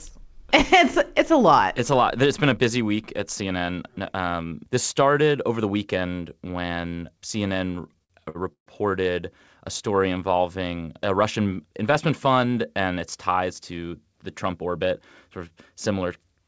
it's it's a lot. It's a lot. It's been a busy week at CNN. Um, this started over the weekend when CNN reported a story involving a Russian investment fund and its ties to the Trump orbit, sort of similar